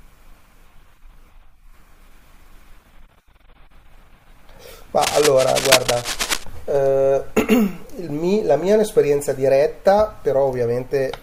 Ma allora, guarda, eh, il mi- la mia è un'esperienza diretta, però ovviamente